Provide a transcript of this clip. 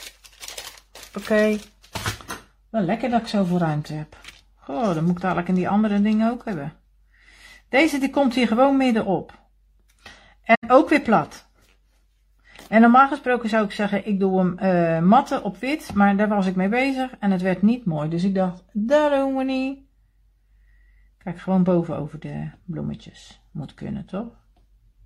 Oké. Wel lekker dat ik zoveel ruimte heb. Goh, dan moet ik dadelijk in die andere dingen ook hebben. Deze die komt hier gewoon middenop. En ook weer plat. En normaal gesproken zou ik zeggen, ik doe hem eh, matte op wit, maar daar was ik mee bezig en het werd niet mooi. Dus ik dacht, dat doen we niet. Kijk, gewoon boven over de bloemetjes. Moet kunnen, toch?